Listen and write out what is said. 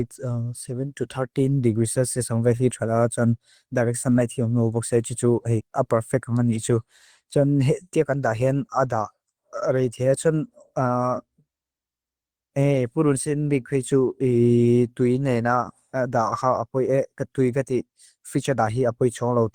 seven to thirteen degrees celciusong vethi txa lawa. Tsuan dagak samaythio ngu voksejitu hei. Aperfect khamani tsu. Tsuan hei, tiakhan dahian ada reithia. Tsuan purun sin mikui tsu i tui nena. Da akha apoi e katui kati fitxa dahi apoi tsong lawta.